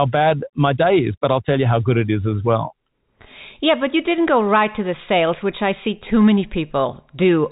bad my day is, but I'll tell you how good it is as well. Yeah, but you didn't go right to the sales, which I see too many people do